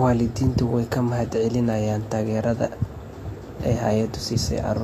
Waalidiintu way ka mahadcelinayaan taageerada ay hay'addu siisay